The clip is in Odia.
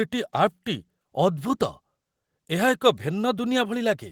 ଆପ୍‌ଟି ଅଦ୍ଭୁତ! ଏହା ଏକ ଭିନ୍ନ ଦୁନିଆ ଭଳି ଲାଗେ।